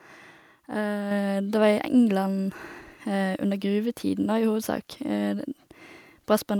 Det var i England under gruvetiden, da, i hovedsak, den brassbandet